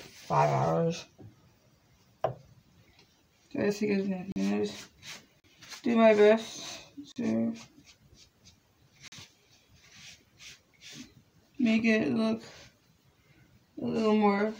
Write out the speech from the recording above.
five hours. So this gives Do my best to make it look a little more